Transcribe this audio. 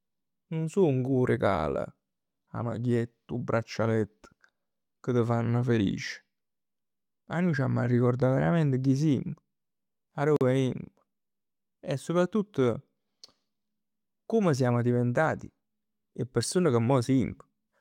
Nun song 'o regal, 'a magliett, 'o braccialett, ca t' fann felic, ma nuje c'amma arricurdà verament chi simm. Arò venimm. E soprattutt come siamo diventati 'e persone che mo simm.